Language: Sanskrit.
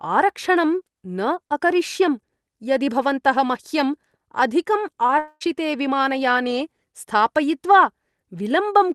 आरक्षणं न अकरिष्यम् यदि भवन्तः मह्यं अधिकम् आरक्षिते विमानयाने स्थापयित्वा विलम्बं